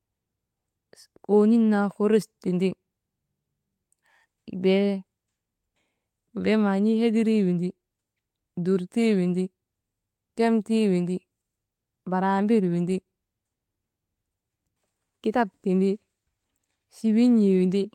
koon̰in naa hurus tindi, bee, bee maan̰ii hedirii windi, durtuu windi, kentia windi, baraambil windi, kitap tindi, chibiin̰ii windi,